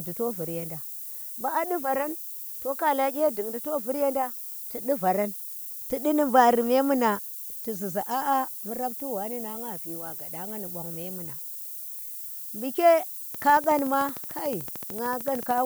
to vur yenda, bu a di varan to kala gye dun di to vur, yeda to du varan to ɗi ndi mbari, me muna tu zuza aa bu rap ti ɓu wane nan nga vee wa gadanga ndi mbar mbemuna. mbu ke kaƙan ma kai nga ƙan kaɓu